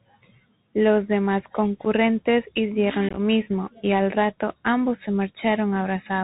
Los demás concurrentes hicieron lo mismo y al rato ambos se marcharon abrazados.